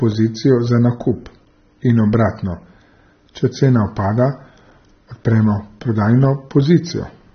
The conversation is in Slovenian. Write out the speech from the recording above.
pozicijo za nakup, in obratno, če cena upada, odpremo prodajno pozicijo.